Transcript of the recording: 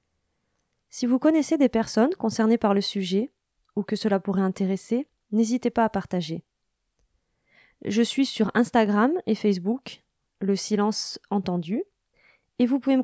Si vous connaissez des personnes concernées par le sujet, ou que cela pourrait intéresser, n'hésitez pas à partager. Je suis sur Instagram et Facebook, le silence entendu, et vous pouvez me